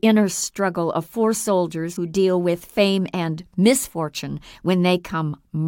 inner struggle of four soldiers who deal with fame and misfortune when they come